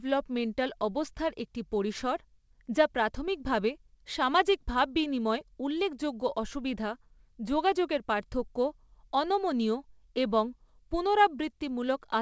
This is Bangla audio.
নিউরোডেভেলপমেন্টাল অবস্থার একটি পরিসর যা প্রাথমিকভাবে সামাজিক ভাববিনিময়ে উল্লেখযোগ্য অসুবিধা, যোগাযোগের পার্থক্য এবং অনমনীয় এবং পুনরাবৃত্তিমূলক